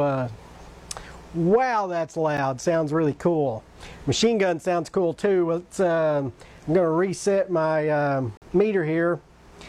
uh, wow, that's loud. Sounds really cool. Machine gun sounds cool too. Let's, um, I'm going to reset my um, meter here